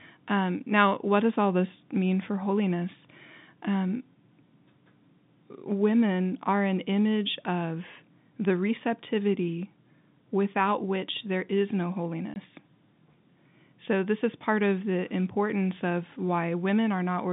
Um, now, what does all this mean for holiness? Um, women are an image of the receptivity without which there is no holiness. So, this is part of the importance of why women are not